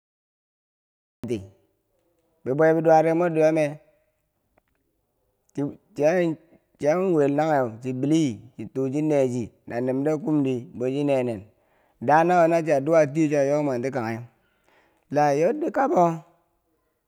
rimani ti bi bwe bi duwareu mwa dwiyome chian wel nangheu chi beli, chi tuu chi neechi na numde kumdi bochi nenen da nawo na chia duwa tiyoti chia yo mwen ti kangheu la yorikabo